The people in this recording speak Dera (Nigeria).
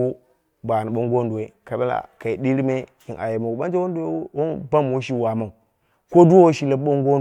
ba an bongo wonduwai kai ɓalmai a kai ɗirmai gɨn ayim mongo, to banje wonduwoi mɨ bam woi shi waamau, ko duwo wo shi lab ɓoowo